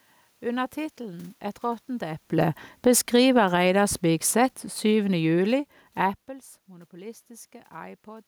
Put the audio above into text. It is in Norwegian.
Under tittelen "Et råttent eple" beskriver Reidar Spigseth 7. juli Apples monopolistiske iPod-